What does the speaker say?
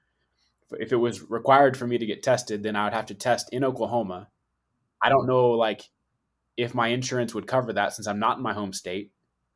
If it was required for me to get tested, then I would have to test in Oklahoma. I don't know, like, if my insurance would cover that since I'm not in my home state.